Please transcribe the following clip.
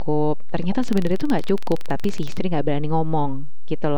cukup. Ternyata sebenarnya itu nggak cukup, tapi si istri nggak berani ngomong gitu